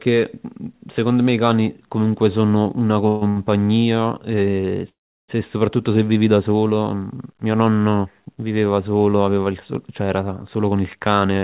perché mh, secondo me i cani comunque sono una compagnia e se- soprattutto se vivi da solo, mh, mio nonno viveva solo, aveva il sol- cioè era solo con il cane